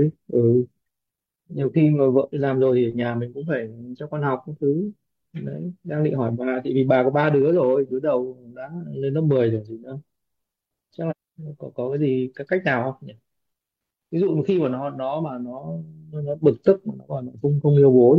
ấy. ừ. nhiều khi mà vợ đi làm rồi thì ở nhà mình cũng phải cho con học các thứ đấy đang định hỏi bà thì vì bà có ba đứa rồi đứa đầu đã lên lớp 10 rồi gì nữa chắc có có cái gì cái cách nào không nhỉ ví dụ mà khi mà nó nó mà nó nó, nó bực tức mà nó còn không không yêu bố